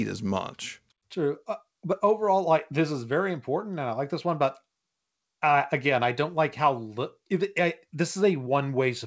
as much. True, uh, but overall, like this is very important, and I like this one. But uh, again, I don't like how li- it, I, this is a one way